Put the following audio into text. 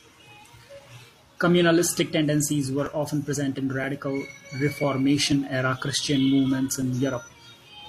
Communalistic tendencies were often present in radical Reformation-era Christian movements in Europe.